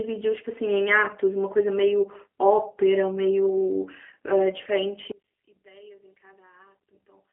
dividiu, tipo assim, em atos, uma coisa meio ópera, meio eh, diferentes ideias em cada ato. Então,